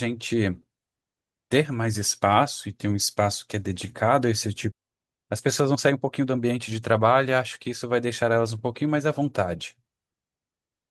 gente ter mais espaço e ter um espaço que é dedicado a esse tipo as pessoas vão sair um pouquinho do ambiente de trabalho e acho que isso vai deixar elas um pouquinho mais à vontade.